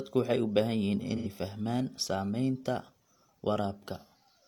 Dadku waxay u baahan yihiin inay fahmaan saamaynta waraabka.